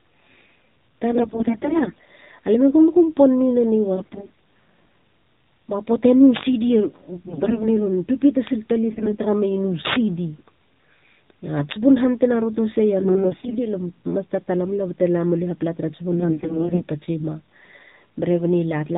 Tana poata tala. a lam e gumgum pon mi nonei wapu. ba poateni u cd e berebani ron pipita sil ta lei tina ruto meneien u cd. ats bun han tina ruto haseia nono cd alo mas tatala mula bate lamula tarats bu han te ngueri patsima. Berebani latala,.